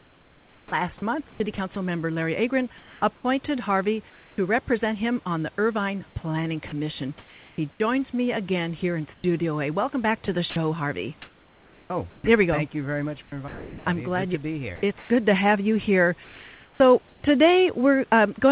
Last month, City Council member Larry Agran appointed Harvey to represent him on the Irvine Planning Commission. He joins me again here in Studio A. Welcome back to the show, Harvey. Oh, there we go. Thank you very much for inviting me. Claudia. I'm glad good you, to be here. It's good to have you here. So today we're um, going